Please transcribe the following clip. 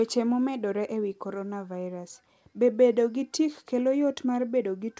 Weche momedore e wi Coronavirus: Be bedo gi tik kelo yot mar bedo gi